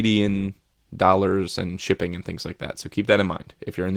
Canadian dollars and shipping and things like that. So keep that in mind if you're in the